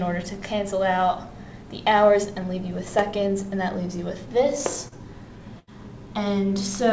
order to cancel out the hours and leave you with seconds, and that leaves you with this. And so